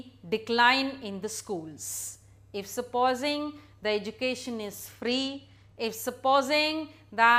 decline in the schools. If supposing the education is free, if supposing